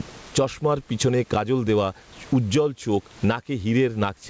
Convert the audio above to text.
চশমার পিছনে কাজল দেওয়া, উজ্জ্বল চোখ, নাকে হিরের নাকছাবি